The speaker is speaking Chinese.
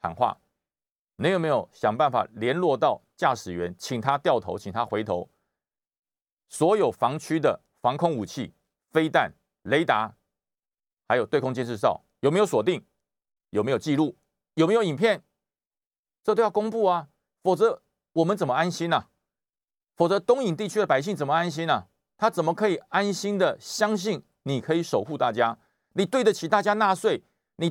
喊话？你有没有想办法联络到驾驶员，请他掉头，请他回头？所有防区的防空武器、飞弹、雷达，还有对空监视哨，有没有锁定？有没有记录？有没有影片？这都要公布啊，否则我们怎么安心呢？否则，东引地区的百姓怎么安心呢？他怎么可以安心的相信你可以守护大家？你对得起大家纳税？你